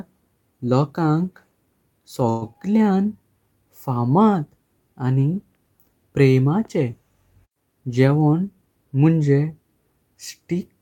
लोकांक सगळ्यान फामात। आनी प्रेमाचें जेवण म्हणजे स्टीक